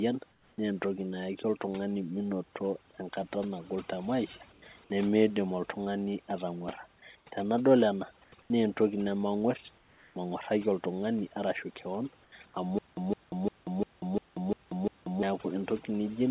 naa entoki nayaki oltung'ani minoto enkata nagol maisha nimidiim oltung'ani atangúara. Enadol ena naa entoki nemang'uer ang'uaraki oltung'ani aashu kewon amu neaku naijio